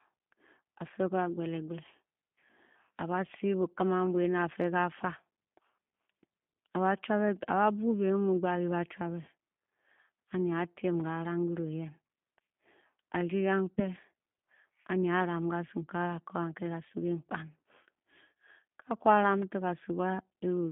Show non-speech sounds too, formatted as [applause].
oba seey bokem o feir ga far [hesitation] oba chuabe oba beu beim imbe quceloba chuame o waine oba tuine kelu ehen ar di kan keh an aye Alan ka su or cour kan ke ka su be ga pka or qua lanb Tor ga su war aruru